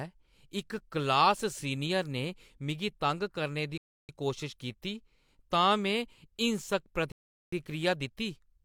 इक class senior ने मिगी तंग करने दी कोशश कीती तां में हिंसक प्रतिक्रिया दित्ती